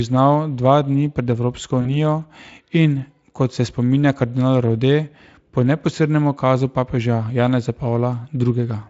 priznal dva dni pred Evropsko unijo in, kot se spominja kardinal Rode, po neposrednem ukazu papeža Janeza Pavla drugega.